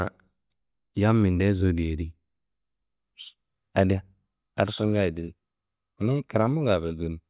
yam mindeye zodu yedi adi, adiso ngaaye din niyi kramunga bes konimi